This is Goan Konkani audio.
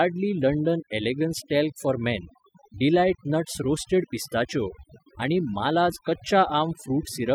Yardley London elegance talc for men, Delight nuts roasted पिस्ताच्यो आनी मालाज कच्चा आम फ्रूट सिरप